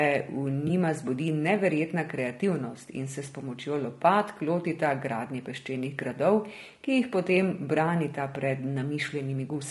v njima zbudi neverjetna kreativnost in se s pomočjo lopatk lotita gradnje peščenih gradov, ki jih potem branita pred namišljenimi